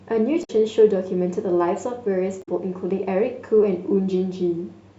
a new television show documented the lives of various people including Eric Khoo and Oon Jin Gee